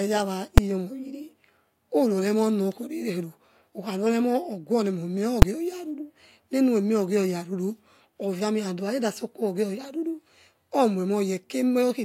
rawa yomagere whoruricemo nor khororó ero cham riemo oghuioni emonie enukhemie ogiowatoro owiami and ukhakeges oko ogiogaroro omoinoye ke emoidkheda